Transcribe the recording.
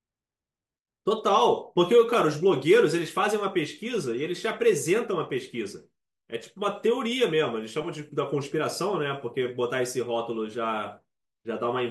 Total, porque, cara, os blogueiros, eles fazem uma pesquisa e eles te apresentam a pesquisa. É tipo uma teoria mesmo, eles chamam de, da conspiração, né? Porque botar esse rótulo já, já dá uma